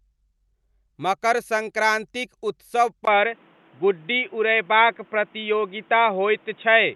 मकर सङ्क्रान्तिक उत्सवपर गुड्डी उड़यबाक प्रतियोगिता होइत छै।